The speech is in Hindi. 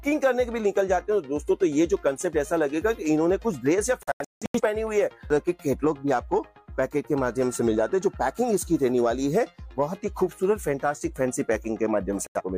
करने के भी निकल जाते हो तो दोस्तों तो ये जो कंसेप्ट ऐसा लगेगा कि इन्होंने कुछ ड्रेस या फैंसी चीज पहनी हुई है तो केटलॉग भी आपको पैकेट के माध्यम से मिल जाते हैं जो पैकिंग इसकी रहने वाली है बहुत ही खूबसूरत फैंटास्टिक फैंसी पैकिंग के माध्यम से आपको मिल